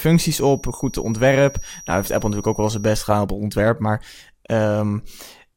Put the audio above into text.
functies op, goed ontwerp. Nou, heeft Apple natuurlijk ook wel zijn best gedaan op ontwerp, maar ehm,